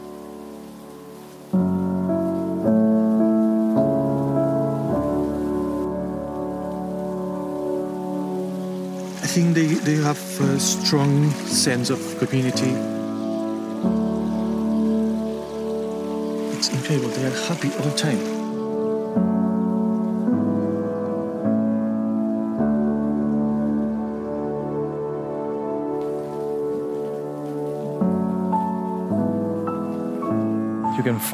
I think they, they have a strong sense of community. It's incredible, they are happy all the time. you can